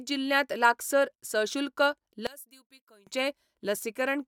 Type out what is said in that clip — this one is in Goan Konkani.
जिल्ल्यांत लागसार सशुल्क लस दिवपी खंयचेंय लसीकरण